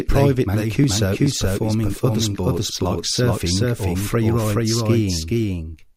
Privately Mancuso is performing other sports like surfing or freeride skiing.